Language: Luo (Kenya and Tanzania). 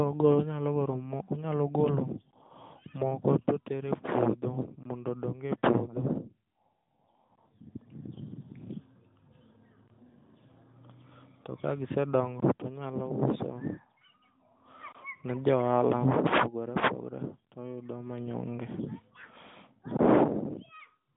onyalo golo moko totere puodho mondo odonge puodho. To ka gisedongo tonyalouso ne joala mopogore opogore toyudo manyonge.